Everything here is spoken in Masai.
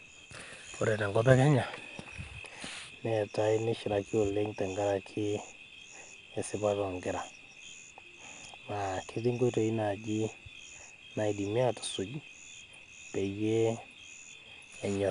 ore tenkop ee kenya neetae neishiraki oleng' tenkaraki esipata oonkera naa ketii inoitoi naaji naidimi aatusuj peyiee